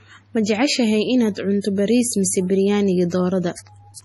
majeceshahay inanad cuntoo bariis misee biryaniga doraadha.